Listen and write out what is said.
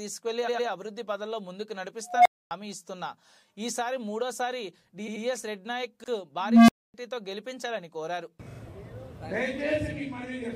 తీసుకెళ్లి అభివృద్ధి పదంలో ముందుకు నడిపిస్తానని హామీ ఇస్తున్నా ఈసారి మూడోసారి డిఎస్ రెడ్డి నాయక్ మెజార్టీతో గెలిపించాలని కోరారు